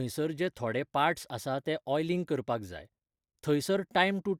खंयसर जे थोडे पार्ट्स आसा ते ऑयलिंग करपाक जाय. थंयसर टायम टू